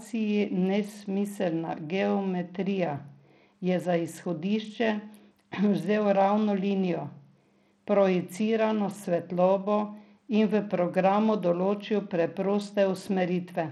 Nesmiselna geometrija je za izhodišče vzel ravno linijo, projicirano svetlobo in v programu določil preproste usmeritve.